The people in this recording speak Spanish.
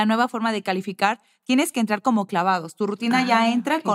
la nueva forma de calificar, tienes que entrar como clavados. Tu rutina ya ah, entra con